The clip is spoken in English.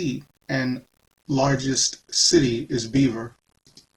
and largest city is Beaver.